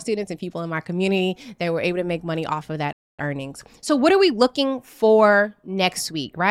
students and people in my community that were able to make money off of that earnings. So what are we looking for next week,